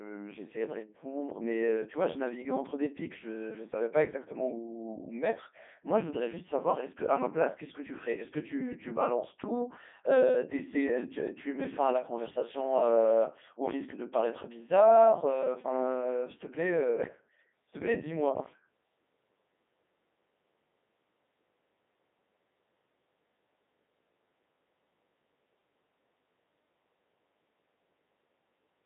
je, j'essayais de répondre, mais euh, tu vois je naviguais entre des pics, je je savais pas exactement où, où me mettre. Moi je voudrais juste savoir est-ce que à ma place qu'est-ce que tu ferais? Est-ce que tu tu balances tout, euh, t'essaies- tu tu mets fin à la conversation euh, au risque de paraître bizarre, euh, enfin euh, s'il te plaît euh, s'il te plaît dis-moi.